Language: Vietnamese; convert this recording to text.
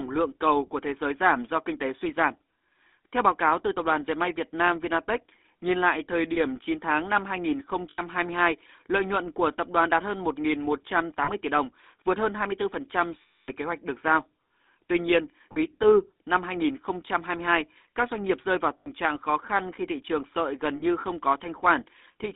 lượng cầu của thế giới giảm do kinh tế suy giảm. Theo báo cáo từ Tập đoàn Dệt may Việt Nam Vinatech, nhìn lại thời điểm 9 tháng năm 2022, lợi nhuận của tập đoàn đạt hơn 1.180 tỷ đồng, vượt hơn 24% so kế hoạch được giao. Tuy nhiên, tư năm 2022, các doanh nghiệp rơi vào tình trạng khó khăn khi thị trường sợi gần như không có thanh khoản, thị